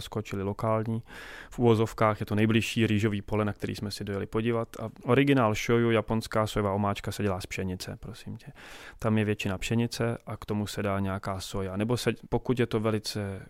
hersko, čili lokální. V úvozovkách je to nejbližší rýžový pole, na který jsme si dojeli podívat. A originál shoyu, japonská sojová omáčka, se dělá z pšenice, prosím tě. Tam je většina pšenice a k tomu se dá nějaká soja. Nebo se, pokud je to velice